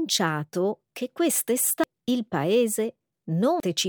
annunciato che quest'estate il paese non parteciperà